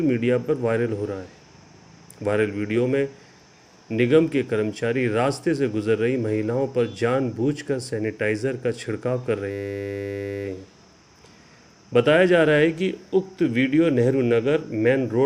media पर viral हो रहा है वायरल वीडियो में निगम के कर्मचारी रास्ते से गुजर रही महिलाओं पर जानबूझकर सैनिटाइज़र का छिड़काव कर रहे हैं बताया जा रहा है कि उक्त वीडियो नेहरू नगर मेन